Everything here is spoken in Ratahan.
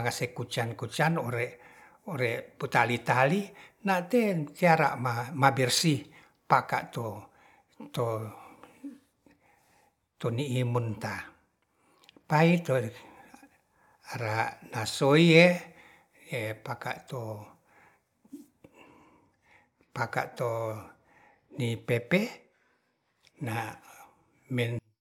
mangase kuca-kucano ore ore putali-tali nate teara mabersih paka to to toniimun ta pai to ara nasoye e paka to paka to ni pepe na men